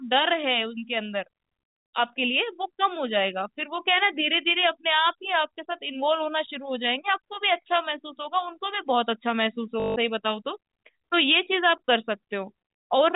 डर है उनके अंदर आपके लिए वो कम हो जाएगा फिर वो क्या है ना धीरे धीरे अपने आप ही आपके साथ इन्वॉल्व होना शुरू हो जाएंगे आपको भी अच्छा महसूस होगा उनको भी बहुत अच्छा महसूस होगा सही बताओ तो तो ये चीज आप कर सकते हो और